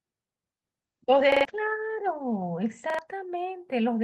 Los dejan, claro, exactamente, los